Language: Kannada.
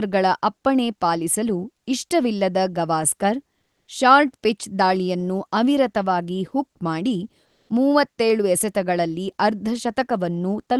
ಅಪ್ಪಣೆ ಪಾಲಿಸಲು ಇಷ್ಟವಿಲ್ಲದ ಗವಾಸ್ಕರ್, ಶಾರ್ಟ್ ಪಿಚ್ ದಾಳಿಯನ್ನು ಅವಿರತವಾಗಿ ಹುಕ್‍ ಮಾಡಿ, ೩೭ ಎಸೆತಗಳಲ್ಲಿ ಅರ್ಧಶತಕವನ್ನು